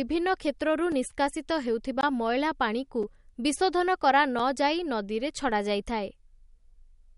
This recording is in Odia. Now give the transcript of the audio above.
ବିଭିନ୍ନ କ୍ଷେତ୍ରରୁ ନିଷ୍କାସିତ ହେଉଥିବା ମଇଳା ପାଣିକୁ ବିଶୋଧନ କରାନଯାଇ ନଦୀରେ ଛଡ଼ାଯାଇଥାଏ ।